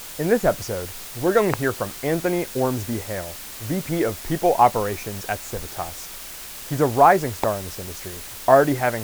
In this episode, we're going to hear from Anthony Ormsby Hale, VP of People Operations at Civitas. He's a rising star in this industry, already having